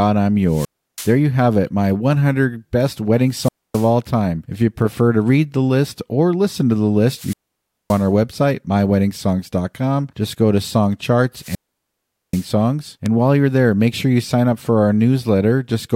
God I'm you have it, my 100 best wedding all time. If you prefer to read the list or listen to the list, website, myweddingsongs.com. Just go to song charts songs. And while you're there, make sure you sign up for our newsletter. Just go